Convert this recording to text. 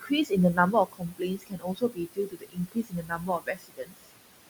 increase in the number of complaints can also be due to the increase in the number of residents